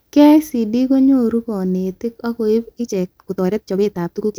KICD konyoru konetik ak koib ichee kotoret chobetab tuguk